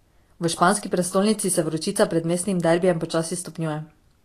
V španski prestolnici se vročica pred mestnim derbijem počasi stopnjuje.